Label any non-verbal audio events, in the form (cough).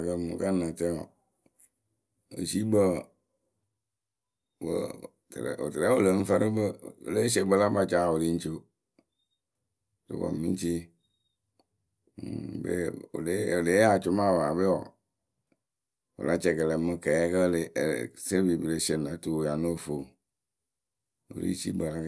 mɨŋkǝ́ na tɛŋ wǝǝ, wɨciikpǝ wǝǝ, (hesitation) tɛrɛ wɨ lɨŋ fǝrɨ kpɨ e lée sie kpɨla kpacayǝ wɨ lɨŋ ci wǝ. Rɨ wǝǝ mɨ ŋ cii (hesitation) wɨ le, wɨ lée yee acʊmayǝ paape wǝǝ wɨ la cɛkɛlɛ mɨ kɛɛyǝ kǝ́ (unintelligible) pɨ le sie no tuwǝ ŋ ya ŋ nóo fuu wǝ wɨ ri wɨciikpǝ la